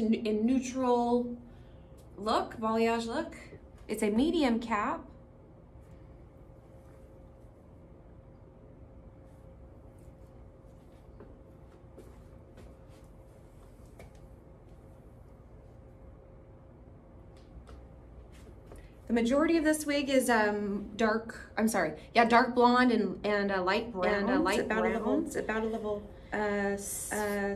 and neutral look, balayage look. It's a medium cap The majority of this wig is um, dark, I'm sorry, yeah, dark blonde and, and uh, light browns, about a level uh,